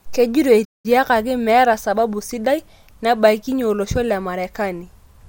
Kejito etiakaki''metaa sababu sidai''nabaikinye olosho le Marekani.